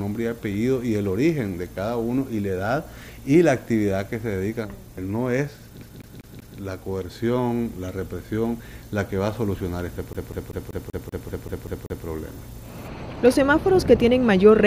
nombre y apellido y el origen de cada uno y la edad y la actividad que se dedican. No es la coerción, la represión la que va a solucionar este problema. Los semáforos que tienen mayor